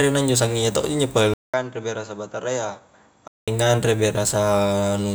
na injo sanging iya to ji injo pole na kanre berasa batarayya anda i nganre berasa nu